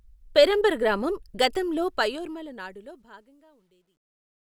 పెరంబ్ర గ్రామం గతంలో పయ్యోర్మల నాడులో భాగంగా ఉండేది.